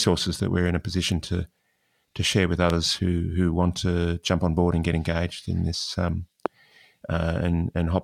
resources that we're in a position to to share with others who who want to jump on board and get engaged in this um, uh, and and hop